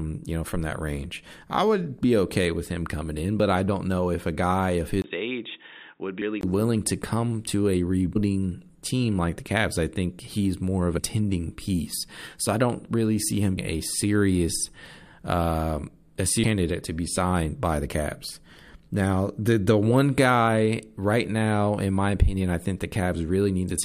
you know from that range. I would be okay with him coming in, but I don't know if a guy of his age would be really willing to come to a rebuilding team like the Cavs. I think he's more of a contending piece, so I don't really see him a serious uh, a serious candidate to be signed by the Cavs. Now, the the one guy right now, in my opinion, I think the Cavs really need to